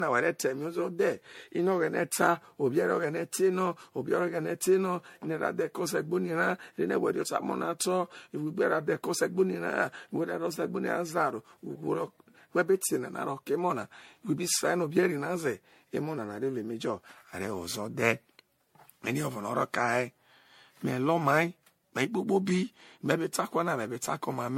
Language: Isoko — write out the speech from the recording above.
ozo̱ dhe ene oghene o ta obe eri oghene te ne̱ eri o̱ghe̱ne̱ te enọ no̱ ro adhe̱ ke̱ ose̱ gbo oni ra re whọ ria oto akpo̱ na to̱ who̱ gbe ro adhe ke ose gbo oni ra ha who re ro̱ o̱se gbo oni ra ro̱ zaro whe̱ be ta enana rọ ke̱ emo̱ na who be sei no obi eri na ze emo nana rw ru emejo̱ a re who ozo dhe eri o̱vona oro ke̱ aye me̱ lo omai mai kpokpi bi me be ta ko owhai na me be ta ke oma